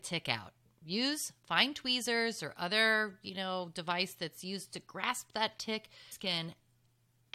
tick out. Use fine tweezers or other, you know, device that's used to grasp that tick skin